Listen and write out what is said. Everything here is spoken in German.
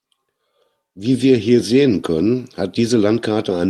Wie wir hier sehen können, hat diese Landkarte einen